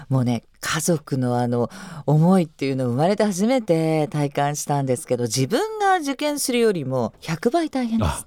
もうね家族のあの思いっていうのを生まれて初めて体感したんですけど自分が受験するよりも100倍大変です